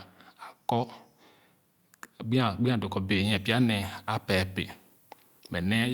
a kɔ gbi a doo kɔ benyie pya nee a pee pee mɛ nee